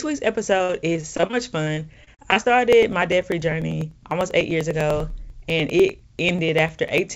week's episode is so much fun. I started my debt free journey almost eight years ago, and it ended after 18